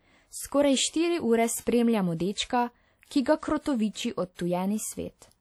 Skoraj štiri ure spremljamo dečka, ki ga krotoviči odtujeni svet.